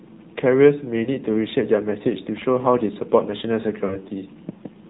carriers may need to reshape their message to show how they support national security